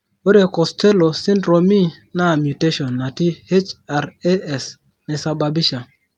Ore Costello syndromee naa mutation natii HRAS naisababisha.